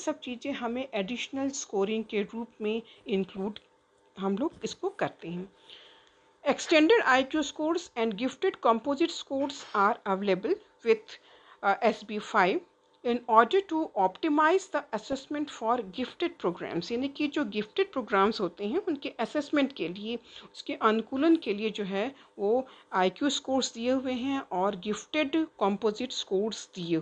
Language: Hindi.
सब चीज़ें हमें एडिशनल स्कोरिंग के रूप में इंक्लूड हम लोग इसको करते हैं extended I Q scores and gifted composite scores are available with S B five in order to optimize the assessment for gifted programs यानी कि जो गिफ्टेड प्रोग्राम्स होते हैं उनके असेसमेंट के लिए उसके अनुकूलन के लिए जो है वो आई क्यू स्कोर्स दिए हुए हैं और गिफ्टेड कॉम्पोजिट स्कोर्स दिए